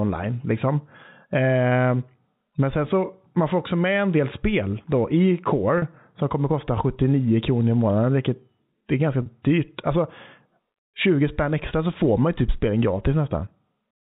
online. Liksom. Eh, men sen så, man får också med en del spel då i Core som kommer kosta 79 kronor i månaden, vilket det är ganska dyrt. Alltså, 20 spänn extra så får man ju typ spelen gratis nästan.